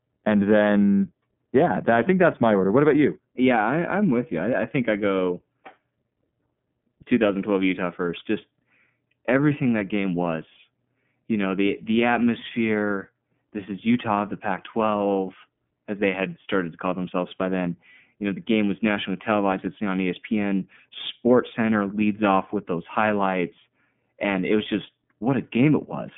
And then, yeah, that, I think that's my order. What about you? Yeah, I, am with you. I, I think I go 2012 Utah first, just everything that game was. You know, the the atmosphere. This is Utah, the Pac-12, as they had started to call themselves by then. You know, the game was nationally televised. It's on ESPN. Sports Center leads off with those highlights, and it was just what a game it was.